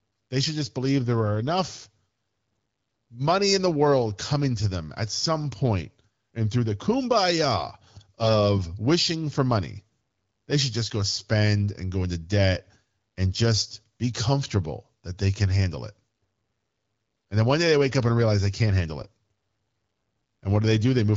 They should just believe there are enough money in the world coming to them at some point and through the kumbaya of wishing for money they should just go spend and go into debt and just be comfortable that they can handle it. And then one day they wake up and realize they can't handle it. And what do they do? They move